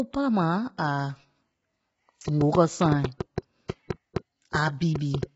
pɛ́lɛ ma a ŋ̀óo kɛ́ sãai. A B ɓ,